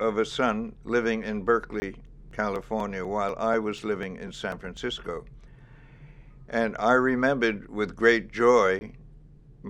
of a son living in Berkeley, California while I was living in San Francisco. And I remembered with great joy